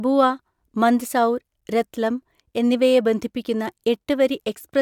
മന്ദ്സൗര്, രത്ലം എന്നിവയെ ബന്ധിപ്പിക്കുന്ന എട്ട് വരി എക്സ്പ്രസ്